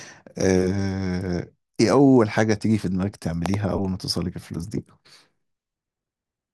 آه ايه اول حاجه تيجي في دماغك تعمليها اول ما توصلك الفلوس دي